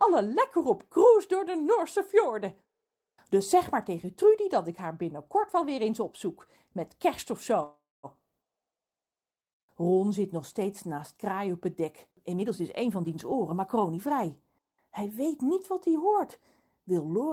allen lekker op cruise door de Noorse fjorden. Dus zeg maar tegen Trudy dat ik haar binnenkort wel weer eens opzoek, met kerst of zo. Ron zit nog steeds naast Kraai op het dek. Inmiddels is een van diens oren macaroni vrij. Hij weet niet wat hij hoort. Wil